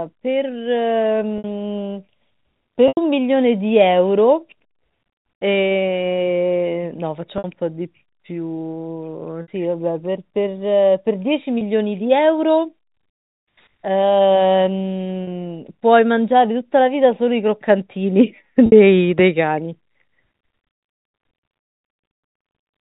per, ehm, per un milione di euro. E... No, facciamo un po' di più. Sì, vabbè, per, per- per 10 milioni di euro ehm, puoi mangiare tutta la vita solo i croccantini dei, dei cani.